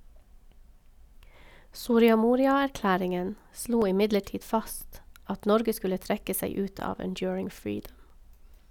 Soria Moria-erklæringen slo imidlertid fast at Norge skulle trekke seg ut av Enduring Freedom.